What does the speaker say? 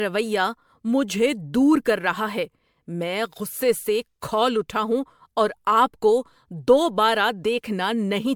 رویہ مجھے دور کر رہا ہے۔ میں غصے سے کھول اٹھا ہوں اور آپ کو دوبارہ دیکھنا نہیں